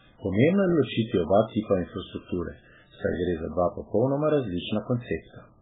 Pomembno je ločiti oba tipa infrastrukture, saj gre za dva popolnoma različna koncepta.